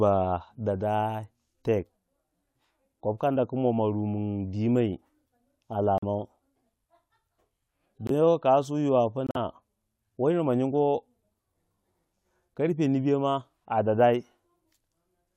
ba danda tek kopu kanda mo ma rumin dwii mei a lamau din yoko ka suwi yo pna, wo yi ner wu ma nyinguwei karpe nibiyo ma, ma nyingu wei yo a dandayi